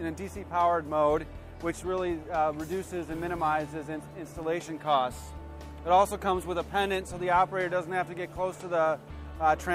in a DC-powered mode which really uh, reduces and minimizes in installation costs. It also comes with a pendant so the operator doesn't have to get close to the uh, transfer